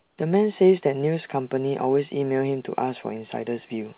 the man says that news companies always email him to ask for the insider's view